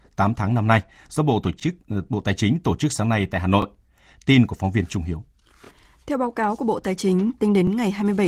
8 tháng năm nay do Bộ tổ chức ờ, Bộ Tài chính tổ chức sáng nay tại Hà Nội. Tin của phóng viên Trung Hiếu. Theo báo cáo của Bộ Tài chính, tính đến ngày 27